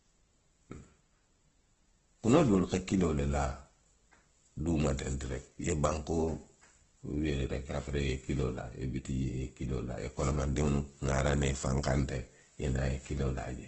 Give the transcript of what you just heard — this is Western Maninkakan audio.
kunoo doolu ka kiloo le laa duuma tenti reki; niŋ i ye bankoo wiri reki, aperee i ye kiloo laa, i ye biti i ye kiloo laa jee, i ye kolomandiŋo laa teŋ i ye ifaŋ kanta, i ye naa i ye kiloo laa jee.